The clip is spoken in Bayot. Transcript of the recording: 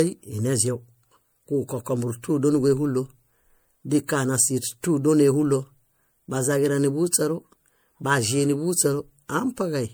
ineĵew: kuġukokombr tú dónuġuehulo, dikanasir tú dóneehulo, bazaġira níḃuhuśalo, baĵe níḃuhuśalo ampaġay.